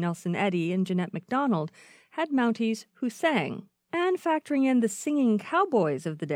Nelson Eddy and Jeanette MacDonald, had Mounties who sang. And factoring in the singing cowboys of the